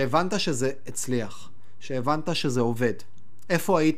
שהבנת שזה הצליח, שהבנת שזה עובד. איפה היית